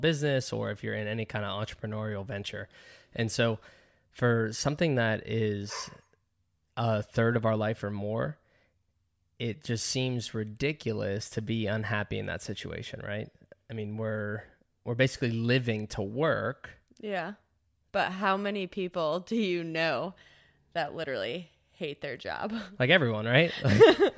business or if you're in any kind of entrepreneurial venture. And so, for something that is a third of our life or more, it just seems ridiculous to be unhappy in that situation, right? I mean, we're we're basically living to work. Yeah. But how many people do you know that literally hate their job? Like everyone, right? Like